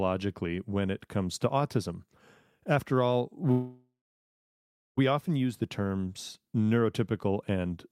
neurologically when it comes to autism. After all, we often use the terms neurotypical and